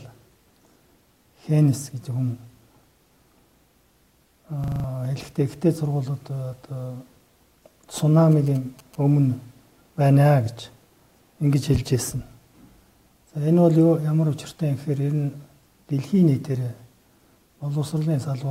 Хеннес гэж хүн аа эхтэй сургуулиуд одоо цунамигийн өмнө байна гэж ингэж хэлж ирсэн Энэ бол юу ямар учиртай юм гэхээр ер нь дэлхийн нийтээр боловсролын салбар